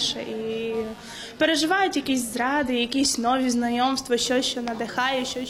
і переживають якісь зради, якісь нові знайомства, щось, що надихає, щось,